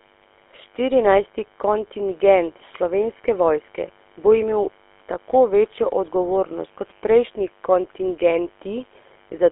Štirinajsti kontingent Slovenske vojske bo imel tako večjo odgovornost kot prejšnji kontingenti,